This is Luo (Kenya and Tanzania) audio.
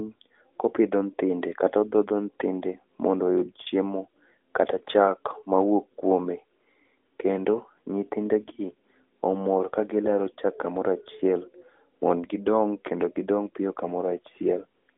kopidho nythinde kata odhodho nythinde mondo oyud chiemo kata chak mawuok kuome. Kendo nyithindegi omor kagilaro chak kamorachiel, mond gidong kendo gidong piyo kamorachiel.